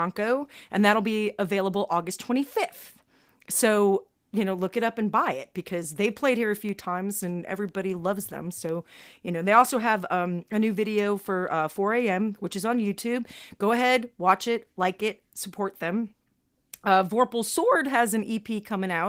Bronco, and that'll be available August 25th. So you know, look it up and buy it because they played here a few times and everybody loves them. So, you know, they also have um, a new video for uh, 4 a.m., which is on YouTube. Go ahead, watch it, like it, support them. Uh, Vorpal Sword has an EP coming out